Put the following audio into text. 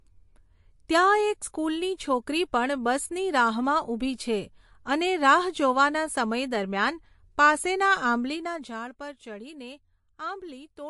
ત્યાં એક સ્કુલની છોકરી પણ બસની રાહમાં ઊભી છે ને રાહ જોવાના સમય દરમિયાન પાસેના આંબલીના ઝાડ પર ચઢીને આંબલી